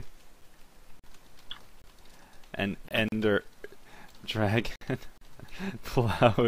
An Ender Dragon plowed